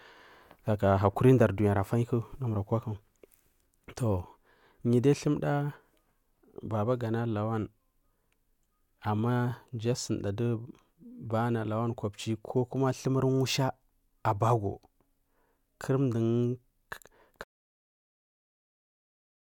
kaka hakuriri dunyaku afayi ku ɗu nanur akwaku toh niyudi thlumda babagana lawan ama myisunda ɗu bana lawan kopedi kokuma thlumur musha abago kuh mdugu